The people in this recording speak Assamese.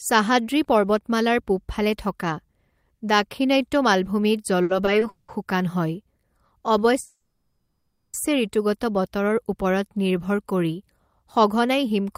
সাহাদ্ৰী পৰ্বতমালাৰ পূবফালে থকা দাক্ষিণাত্য মালভূমিত জলবায়ু শুকান হয়, অৱশ্যে ঋতুগত বতৰৰ ওপৰত নিৰ্ভৰ কৰি সঘনাই হিমকণা